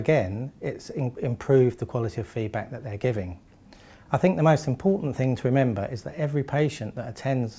again, it's improved the quality of feedback that they're giving. I think the most important thing to remember is that every patient that attends